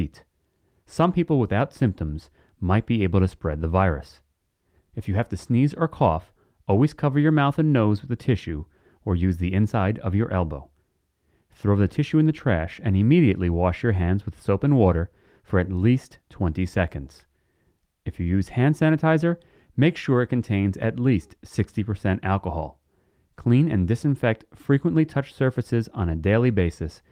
feet. Some people without symptoms might be able to spread the virus. If you have to sneeze or cough, always cover your mouth and nose with a tissue or use the inside of your elbow. Throw the tissue in the trash and immediately wash your hands with soap and water for at least 20 seconds. If you use hand sanitizer, make sure it contains at least 60% alcohol. Clean and disinfect frequently touched surfaces on a daily basis,